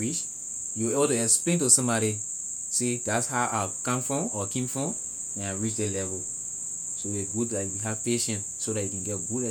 rich you able to explain to somebody say that’s how I come from or came from and I reach ley level. So a good that you have patient so that you can get good